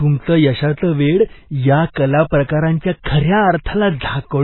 तुमचं यशाचं वेड या कला प्रकारांच्या खऱ्या अर्थाला झाकोळून